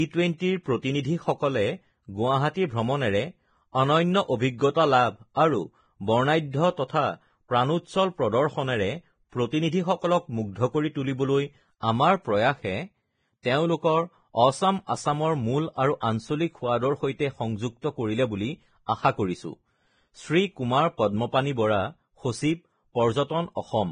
২০ ৰ প্ৰতিনিধিসকলে গুৱাহাটী ভ্ৰমণেৰে অনন্য অভিজ্ঞতা লাভ আৰু বৰ্ণাঢ্য তথা প্ৰাণোচ্ছল প্ৰদৰ্শনেৰে প্ৰতিনিধিসকলক মুগ্ধ কৰি তুলিবলৈ আমাৰ প্ৰয়াসে তেওঁলোকক অছম আছামৰ মূল আৰু আঞ্চলিক সোৱাদৰ সৈতে সংযুক্ত কৰিলে বুলি আশা কৰিছো শ্ৰী কুমাৰ পদ্মপাণি বৰা, সচিব, পৰ্যটন, অসম